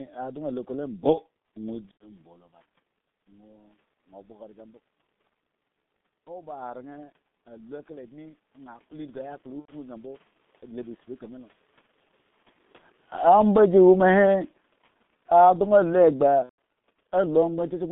adan lo ka won mbo la dzu mbo lo ba wan gbga udga mbo a we ba are la wo kahe obon gan mbo lo ba dzu ekahelo omha oi woma he adan a lo ogbon chechen